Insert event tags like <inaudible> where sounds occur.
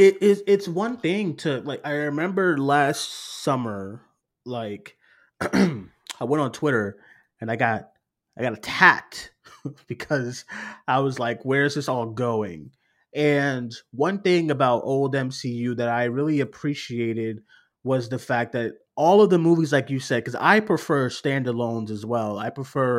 it is it's one thing to like i remember last summer like <clears throat> i went on twitter and i got i got attacked <laughs> because i was like where's this all going and one thing about old mcu that i really appreciated was the fact that all of the movies like you said because i prefer standalones as well i prefer